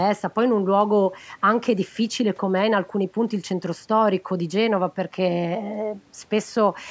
poi in un luogo anche difficile com'è in alcuni punti il centro storico di Genova perché eh, spesso